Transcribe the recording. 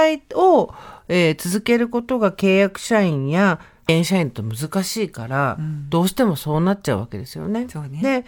態を、えー、続けることが契約社員や派遣社員と難しいから、うん、どうしてもそうなっちゃうわけですよね。ねで